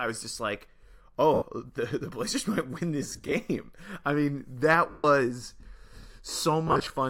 I was just like, oh, the the Blazers might win this game. I mean, that was so much fun